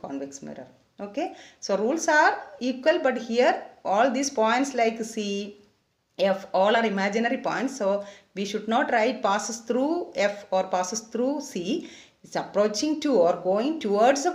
convex mirror okay so rules are equal but here all these points like c f all are imaginary points so we should not write passes through f or passes through c it's approaching to or going towards the